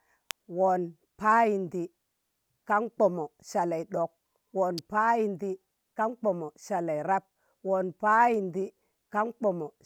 wọn payịndị kan kpọmo salẹị ɗọk. wọn payịndị kan kpọmo salẹị rap. wọn payịndị kan kpọmo